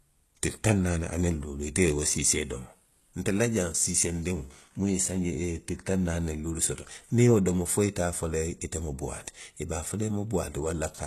Tili taŋ naani a niŋ luulu ite ye wo siisee domo. ntelu la jaŋ siiseendiŋo muŋ ye sanji,, tili taŋ naani niŋ luulu soto, niŋ i ye wo domo, fo i te a fol la i ye ite mu buwaa le ti. I be a fo la i mu buwaa le ti walla ka,